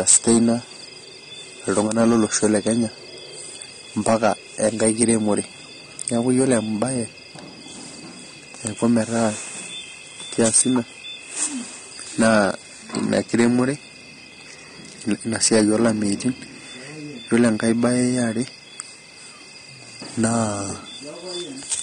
aisastaina iltunganak lolosho lekenya mpaka enkae kiremore. Neeku yiolo embae naiko metaa keesi ina, naa ina kiremore ,ina siai olameitin. Yiolo enkae bae eare naa .